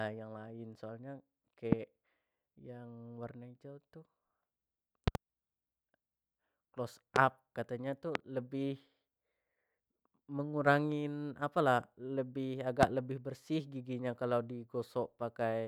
yang lain soal nyo kek yang warna hijau tu close up kato nyo tu lebih mengurangn apo lah lebih agak lebih bersh gigi nyo kalua di gosok pakai